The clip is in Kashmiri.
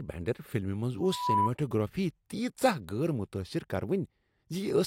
بینڈر" فلمہ منٛز ٲس سینماٹوگرافی تیژاہ غٲر متٲثر کرونۍ زِ یہ ٲس